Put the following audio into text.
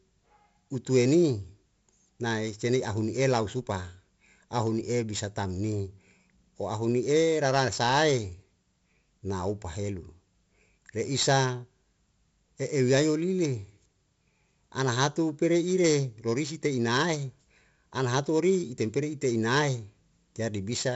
u tue ni nae se ni ahu ni ela u supa ahu ni e bisa tamni o ahu ni e rara sae na upa helu re isa e'e wi yayo lile ana hatu u pere ire rorisi te inae ana hatu ori item peri ite inae jadi bisa